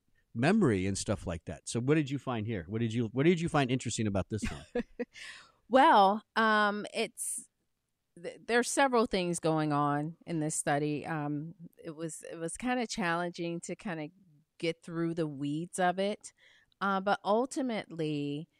memory and stuff like that. So what did you find here? What did you what did you find interesting about this one? well, um, it's there there's several things going on in this study. Um, it was it was kind of challenging to kind of get through the weeds of it, uh, but ultimately,